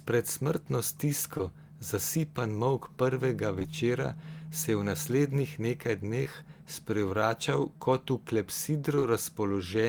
predsmrtno stisko zasipan molk prvega večera se je v naslednjih nekaj dneh sprevračal kot v klepsidro razpoloženja